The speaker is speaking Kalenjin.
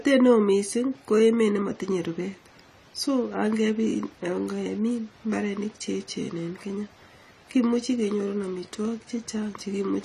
neo missing ko emot chemotonye rubet so en kemin imbarenik cheyechen en kenya, kimuche kenyorun omitwokik chechan chekimuche